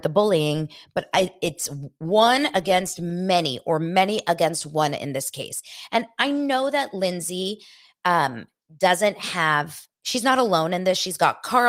the bullying, but I, it's one against many or many against one in this case. And I know that Lindsay um, doesn't have, she's not alone in this. She's got Carl